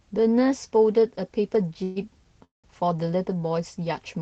the nurse folded a paper jib for the little boy's yacht